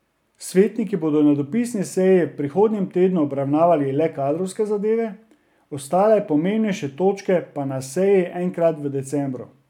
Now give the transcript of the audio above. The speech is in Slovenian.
Svetniki bodo na dopisni seji v prihodnjem tednu obravnavali le kadrovske zadeve, ostale pomembnejše točke pa na seji enkrat v decembru.